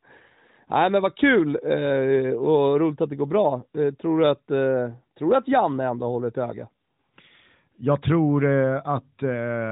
Nej men vad kul eh, och roligt att det går bra. Eh, tror, du att, tror du att Janne ändå håller ett öga? Jag tror eh, att eh,